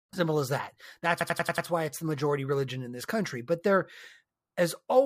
Simple as that. That's why it's the majority religion in this country. But there has